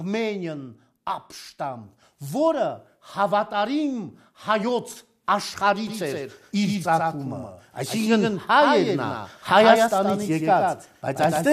Armenien abstammt որը հավատարիմ հայոց աշխարից էր իր ցակումը այսինքն հայերնա հայաստանից եկած բայց այստեղ